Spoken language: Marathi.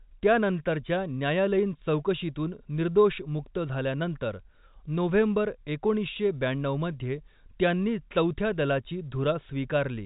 त्यानंतरच्या न्यायालयीन चौकशीतून निर्दोष मुक्त झाल्यानंतर नोव्हेंबर एकोणीसशे ब्याण्णवमध्ये त्यांनी चौथ्या दलाची धुरा स्वीकारली.